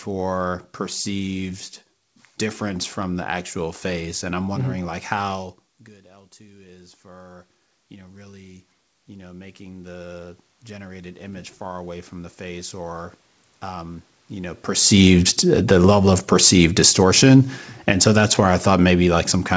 for perceived difference from the actual face. And I'm mm-hmm. wondering mm-hmm. like how good L2 is for, you know, really, you know, making the generated image far away from the face or, um, you know, perceived the level of perceived distortion. And so that's where I thought maybe like some kind